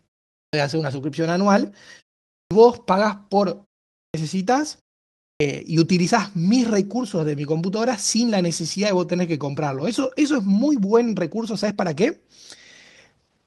podés hacer una suscripción anual vos pagás por lo necesitas eh, y utilizás mis recursos de mi computadora sin la necesidad de vos tener que comprarlo. Eso, eso es muy buen recurso, ¿sabes para qué?